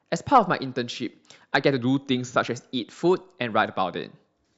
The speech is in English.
as part of my internship I get to do things such as eat food and write about it